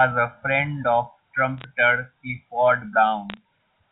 a friend of trumpeter Clifford Brown.